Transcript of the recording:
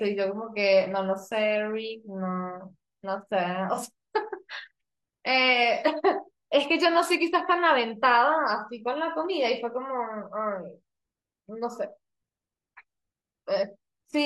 y yo como que no lo sé, Rick, no, no sé. sea, eh, es que yo no soy quizás tan aventada así con la comida y fue como, ay, no sé. eh,